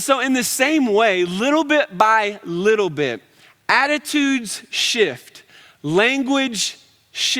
so, in the same way, little bit by little bit, attitudes shift, language